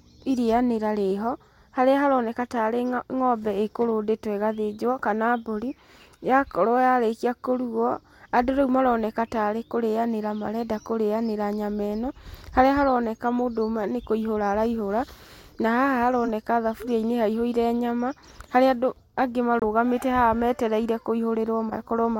irĩanĩra rĩho, harĩa haroneka ta arĩ ng'ombe ĩkũrũndĩtwo ĩgathĩnjwo, kana mbũri, yakorwo yarĩkia kũrugwo, andũ rĩu maroneka ta arĩ kũrĩanĩra marenda kũrĩanĩra nyama ĩno, harĩa haroneka mũndũ ũmwe nĩ kũihũra araihũra, na haha haroneka thaburia-inĩ haihũire nyama, harĩa andũ angĩ marũgamĩte haha metereire kũihũrĩrwo makorwo